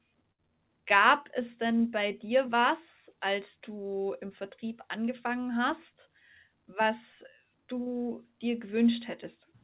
gab es denn bei dir was, als du im Vertrieb angefangen hast, was du dir gewünscht hättest?